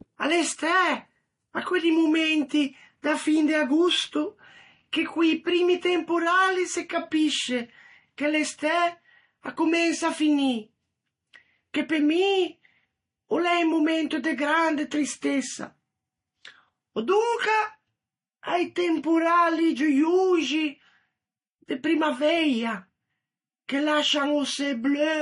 À l'estæ, à quelli momenti da fin de agosto, che co-i primmi temporali se capisce che l'estæ a comensa à finî, che pe mi o l'é un momento de grande tristessa, ò donca a-i temporali gioioxi de primmaveia, che lascian o çê bleu